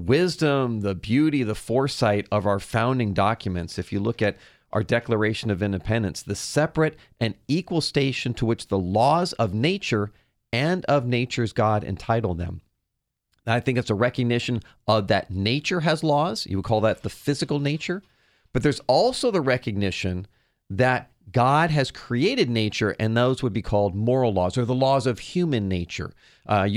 wisdom, the beauty, the foresight of our founding documents. If you look at our Declaration of Independence, the separate and equal station to which the laws of nature and of nature's God entitle them. I think it's a recognition of that nature has laws. You would call that the physical nature. But there's also the recognition that God has created nature, and those would be called moral laws or the laws of human nature. Uh, you